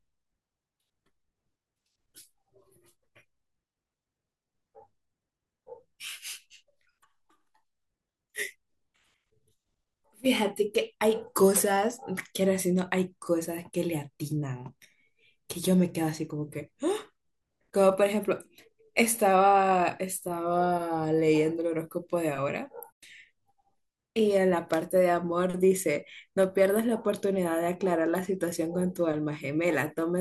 Fíjate que hay cosas, quiero decir, no, hay cosas que le atinan, que yo me quedo así como que, como por ejemplo, estaba, estaba leyendo el horóscopo de ahora Y en la parte de amor dice, no pierdas la oportunidad de aclarar la situación con tu alma gemela, tómense